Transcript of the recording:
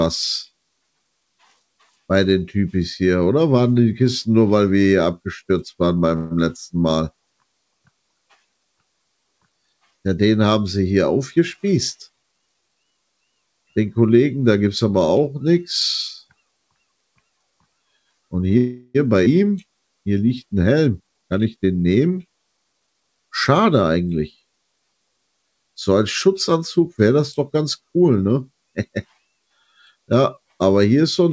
irgendwas bei den Typis hier, oder? Waren die Kisten nur, weil wir hier abgestürzt waren beim letzten Mal? Ja, den haben sie hier aufgespießt. Den Kollegen, da gibt es aber auch nichts. Und hier bei ihm, hier liegt ein Helm. Kann ich den nehmen? Schade eigentlich. So als Schutzanzug wäre das doch ganz cool, ne? ja, aber hier ist sonst